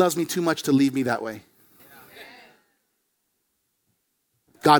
loves me too much to leave me that way. God